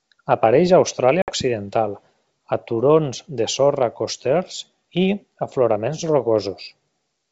Apareix a Austràlia Occidental, a turons de sorra costers i afloraments rocosos.